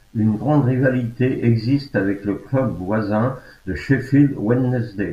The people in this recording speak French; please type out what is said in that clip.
Une grande rivalité existe avec le club voisin de Sheffield Wednesday.